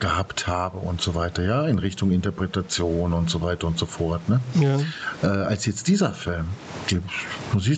gehabt habe und so weiter, ja, in Richtung Interpretation und so weiter und so fort, ne? Ja. Äh, als jetzt dieser Film, muss ich